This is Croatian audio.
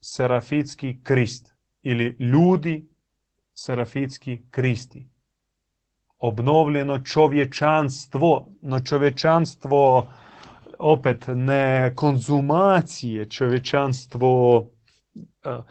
Serafitski krist ili ljudi Serafitski kristi. Obnovljeno čovječanstvo, no čovječanstvo opet ne konzumacije, čovječanstvo